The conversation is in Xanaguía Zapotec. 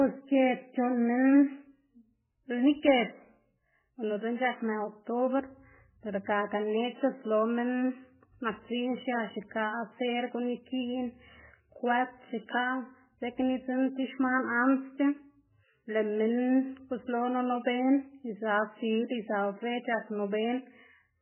bos giedz c̲h̲uꞌnn minn lni giedz gunu dzekna c̲h̲ak mëꞌ oktubr per ga ganeꞌc̲h̲ c̲h̲uslo minn nak dziꞌn xia x̱ikaꞌ ser guꞌn ikiꞌn, kwët x̱iꞌkaꞌ dzekna idzinn tib xman antsc̲h̲e lëꞌ minn guslo lo noben iza sil, iza udze c̲h̲ak noben